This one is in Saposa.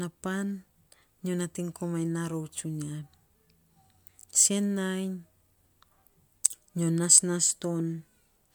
pan nyo natiny komainy naa rou tsunia. Sen nainy, nyo nasnas ton